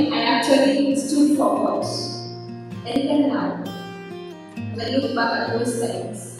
I actually stood for God. And even now, when I look back at those times,